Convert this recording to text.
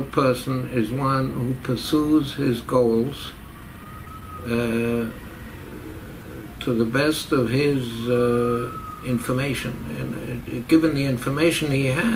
person is one who pursues his goals uh, to the best of his uh, information. And uh, given the information he has,